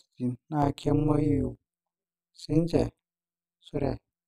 katitin naa kemoyiu sinche sure